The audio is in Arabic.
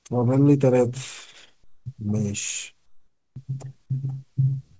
فاضل لي تلاتة ماشي